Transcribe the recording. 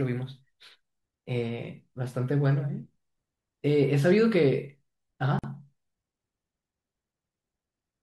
lo vimos. Eh, bastante bueno, ¿eh? Eh, he sabido que... Ajá.